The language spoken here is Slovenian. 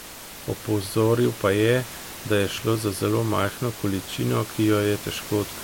Opozoril pa je, da je šlo za zelo majhno količino, ki jo je težko